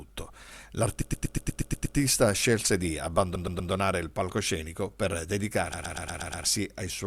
tutto. L'artista scelse di abbandonare il palcoscenico per dedicarsi al